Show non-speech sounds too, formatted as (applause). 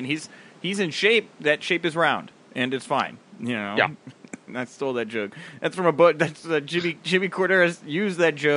he's he's in shape. That shape is round, and it's fine. You know, yeah. (laughs) I stole that joke. That's from a book. That's uh, Jimmy Jimmy Korderas used that joke